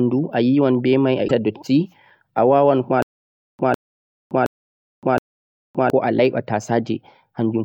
mbandu a yiwan beh mai a dutti a wawan kuma a ko a laiba tasaje kanjum